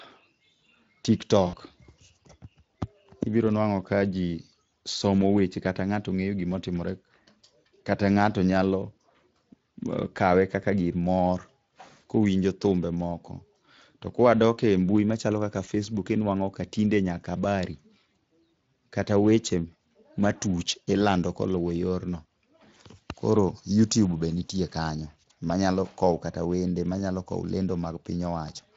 Tiktok, ibiro nwang'o ka ji somo weche kata ng'ato ng'eyo gimotimore kata ng'ato nyalo kawe kaka gir mor kowinjo thumbe moko. To kwadok e mbui machalo kaka Facebook inwang'o ka tinde nyaka habari kata weche matuch ilando koyudo yorno. Koro Youtube be nitie kanyo manyalo kowo kata wende ,manyalo kowo lendo mag piny owacho.